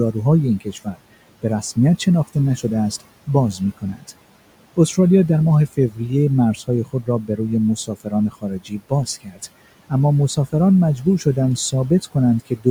داروهای این کشور به رسمیت شناخته نشده است باز می کند. استرالیا در ماه فوریه مرزهای خود را به روی مسافران خارجی باز کرد اما مسافران مجبور شدند ثابت کنند که